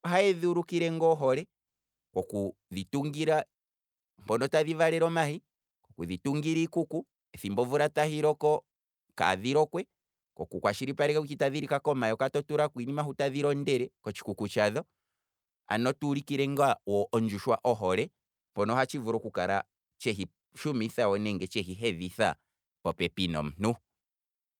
ohaye dhi ulukile ngaa ohole okudhi tungila mpono tadhi valele omahi, okudhi tungila iikuku ethimbo ovula tahi loko kaadhi lokwe, oku kwatshilipaleka kutya itadhi lika komayoka, to tulako iinima hoka tadhi londele kotshikuku tsha dho, ano tuulikile ngaa ondjushwa ohole mpono ohatshi vulu okukala tshehi shu mitha wo nenge tshehi hedhitha popepi nomuntu.